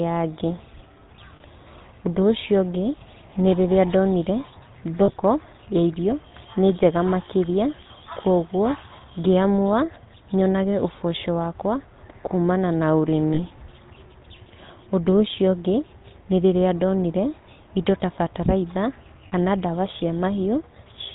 angĩ. Ũndũ ũcio ũngĩ, nĩ rĩrĩa ndonire thoko ya irio ni njega makĩria koguo ngĩ amua nyonage ũboco wakwa kuumana na ũrĩmi. Ũndũ ũcio ũngĩ, nĩ rĩrĩa ndonire indo ta bataraitha kana ndawa cia mahiũ